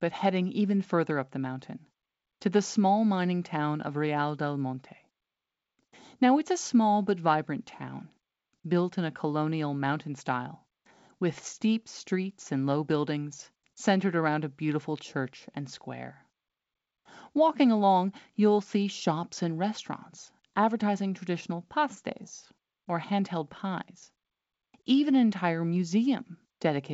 but heading even further up the mountain, to the small mining town of Real del Monte. Now, it's a small but vibrant town, built in a colonial mountain style, with steep streets and low buildings, centered around a beautiful church and square. Walking along, you'll see shops and restaurants advertising traditional pastes, or handheld pies, even an entire museum dedicated